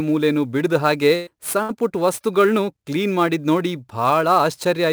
ಮೂಲೆಮೂಲೆನೂ ಬಿಡ್ದ್ ಹಾಗೆ, ಸಣ್ಪುಟ್ ವಸ್ತುಗಳ್ನೂ ಕ್ಲೀನ್ ಮಾಡಿದ್ನೋಡಿ ಭಾಳ ಆಶ್ಚರ್ಯ